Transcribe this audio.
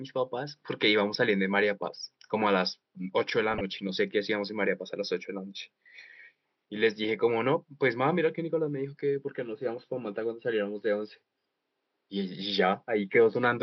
mis papás, porque íbamos saliendo de María Paz, como a las 8 de la noche, no sé qué hacíamos en María Paz a las 8 de la noche. Y les dije como, no, pues mamá, mira que Nicolás me dijo que porque nos íbamos para Manta cuando saliéramos de once Y, y ya, ahí quedó sonando